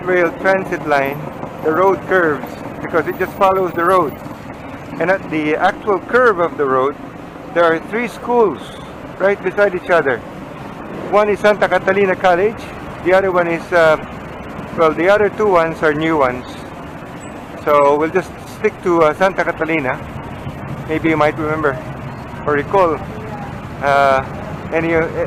rail transit line, the road curves because it just follows the road. And at the actual curve of the road, there are three schools right beside each other. One is Santa Catalina College, the other one is, uh, well, the other two ones are new ones. So we'll just stick to uh, Santa Catalina. Maybe you might remember or recall uh, any, uh,